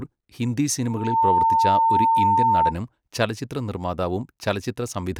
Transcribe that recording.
ഹിന്ദിസിനിമകളിൽ പ്രവർത്തിച്ച ഒരു ഇന്ത്യൻ നടനും, ചലച്ചിത്ര നിർമ്മാതാവും ചലച്ചിത്ര